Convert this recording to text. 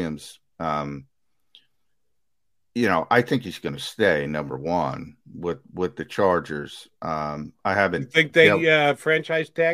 Williams, um, you know, I think he's going to stay number one with with the Chargers. Um, I haven't you think they you know, uh, franchise tag